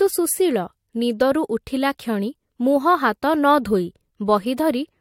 ସୁଶୀଳ, ନିଦରୁ ଉଠିଲାକ୍ଷଣି, ମୁହଁହାତ ନଧୋଇ, ବହି ଧରି